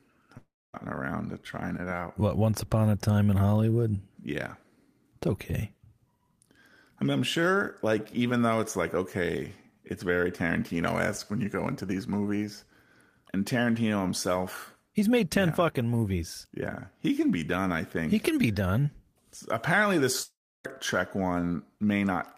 gotten around to trying it out. What, Once Upon a Time in Hollywood? Yeah. It's okay. I mean, I'm sure, like, even though it's like, okay, it's very Tarantino esque when you go into these movies, and Tarantino himself. He's made 10 yeah, fucking movies. Yeah. He can be done, I think. He can be done. Apparently, the Star Trek one may not